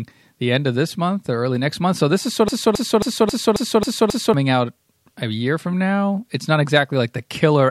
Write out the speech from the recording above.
the end of this month or early next month. So this is sort coming out a year from now, it's not exactly like the killer